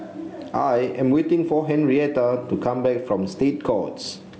I am waiting for Henrietta to come back from State Courts